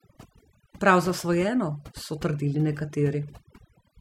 Prav zasvojeno, so trdili nekateri.